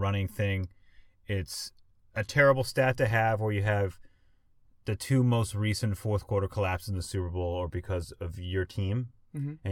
running thing. It's a terrible stat to have where you have the two most recent fourth quarter collapses in the Super Bowl or because of your team mm-hmm. and